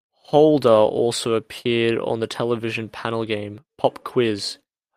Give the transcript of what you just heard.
Holder also appeared on the television panel game Pop Quiz,